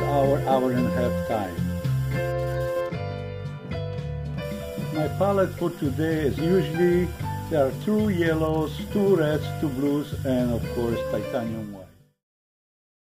our hour and a half time. My palette for today is usually there are two yellows, two reds, two blues and of course titanium white.